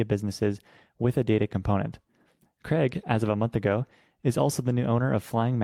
businesses with a data component. Craig, as of a month ago, is also the new owner of Flying